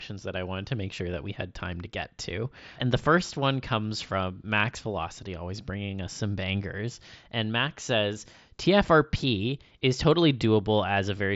questions that I wanted to make sure that we had time to get to. And the first one comes from Max Velocity, always bringing us some bangers. And Max says, TFRP is totally doable as a very